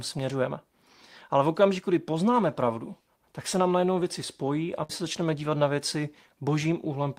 směřujeme. Ale v okamžiku, kdy poznáme pravdu, tak se nám najednou věci spojí a my se začneme dívat na věci božím úhlem